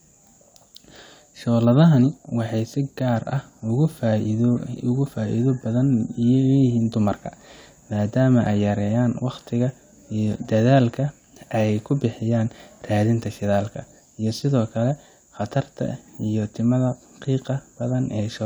Shooladahani waxay si gaar ah ugu faa’iido badan yihiin dumarka, maadaama ay yareeyaan wakhtiga iyo dadaalka ay ku bixiyaan raadinta shidaal, iyo sidoo kale khatarta ka timaadda qiiqa badan ee